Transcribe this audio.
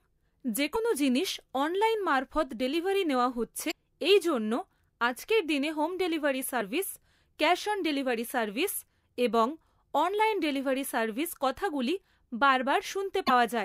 যেকোনো জিনিস অনলাইন মারফৎ ডেলিভারি নেওয়া হচ্ছে এই জন্য আজকের দিনে home delivery service cash on delivery service এবং অনলাইন ডেলিভারি সার্ভিস কথাগুলি বারবার শুনতে পাওয়া যায়